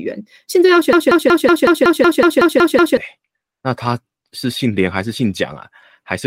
员，现在要选那他是姓连还是姓蒋啊？还是